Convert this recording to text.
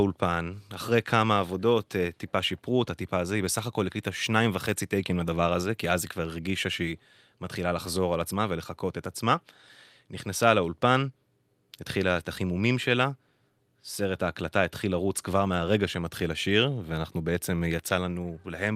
לאולפן, אחרי כמה עבודות אה, טיפה שיפרו אותה, טיפה זה, היא בסך הכל הקליטה שניים וחצי טייקים לדבר הזה, כי אז היא כבר הרגישה שהיא מתחילה לחזור על עצמה ולחכות את עצמה. נכנסה לאולפן, התחילה את החימומים שלה, סרט ההקלטה התחיל לרוץ כבר מהרגע שמתחיל השיר, ואנחנו בעצם, יצא לנו, להם